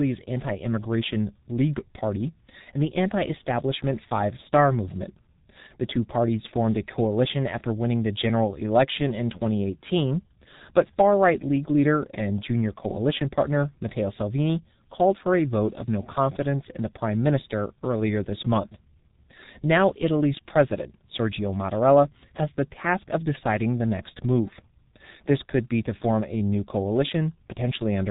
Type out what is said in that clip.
anti immigration League Party and the anti establishment Five Star Movement. The two parties formed a coalition after winning the general election in 2018, but far right League leader and junior coalition partner Matteo Salvini called for a vote of no confidence in the Prime Minister earlier this month. Now, Italy's president, Sergio Mattarella, has the task of deciding the next move. This could be to form a new coalition, potentially under